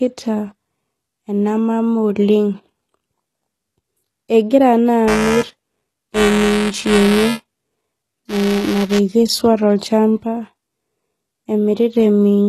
enamama oleng egira na amir aminji eye natekesua tolchamba neeta